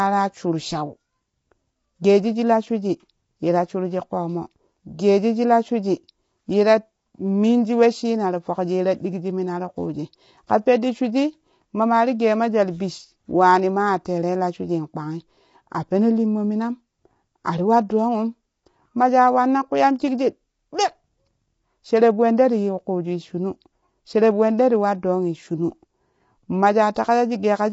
waraa shur shau, geeji shi la shwiji ye ta shurji ƙoomo, geeji shi la shwiji ye la minji wesshina ti fokji ye ta ɗikji nina ti kuuji ka peɗɗi shwijii mama te geema jwal bi waani maa tere la shwijin kpangi a peno limmo minam a ti war dongum majaa wanna kpiyam shikji lwik shereb wende ti yiu kuujul shinu shereb wende ti war ɗongii shinu majaa teƙa sha shi geek’a